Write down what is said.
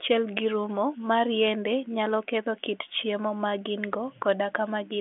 kaachiel gi rumo mar yiende nyalo ketho kit chiemo ma gin - go koda kama